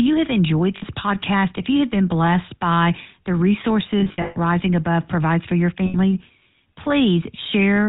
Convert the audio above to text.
you have enjoyed this podcast, if you have been blessed by the resources that Rising Above provides for your family, please share